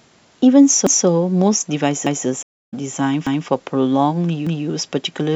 even so most devices designed for prolonged use particularly